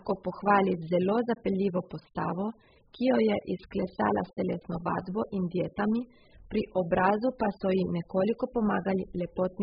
pohvali z zelo zapeljivo postavo, ki jo je izklesala s telesno vadbo in dietami, pri obrazu pa so ji nekoliko pomagali lepotni